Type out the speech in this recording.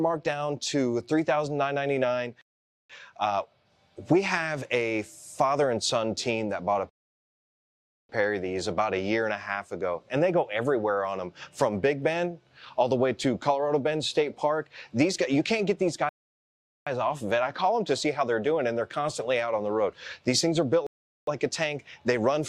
marked down to 3,999 uh, we have a father and son team that bought a pair of these about a year and a half ago, and they go everywhere on them from Big Bend all the way to Colorado Bend State Park. These guys, you can't get these guys off of it. I call them to see how they're doing, and they're constantly out on the road. These things are built like a tank. They run